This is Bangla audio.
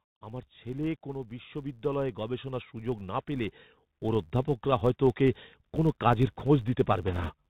আমার ছেলে কোনও বিশ্ববিদ্যালয়ে গবেষণার সুযোগ না পেলে, ওর অধ্যাপকরা হয়তো ওকে কোনও কাজের খোঁজ দিতে পারবে না।